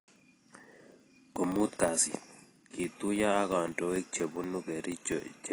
Komut kasit, kituyo ak kandoik che bunu Kericho che